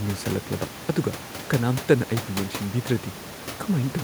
ꯍꯅꯨꯁꯜꯂꯛꯂꯕ ꯑꯗꯨꯒ ꯀꯅꯥꯝꯇꯅ ꯑꯩꯕꯨ ꯌꯦꯡꯁꯤꯟꯕꯤꯗ꯭ꯔꯗꯤ ꯀꯃꯥꯏ